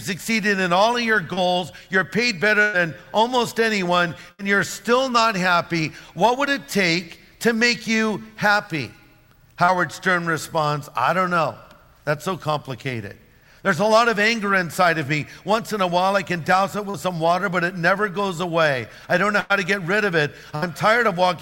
succeeded in all of your goals, you're paid better than almost anyone, and you're still not happy. What would it take to make you happy? Howard Stern responds, I don't know. That's so complicated. There's a lot of anger inside of me. Once in a while, I can douse it with some water, but it never goes away. I don't know how to get rid of it. I'm tired of walking